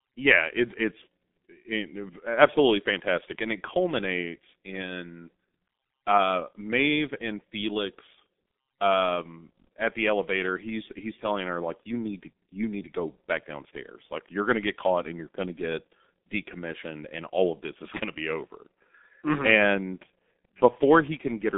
Yeah, it, it's it's absolutely fantastic, and it culminates in uh Maeve and Felix um at the elevator, he's he's telling her like you need to you need to go back downstairs. Like you're going to get caught and you're going to get decommissioned and all of this is going to be over. Mm-hmm. And before he can get her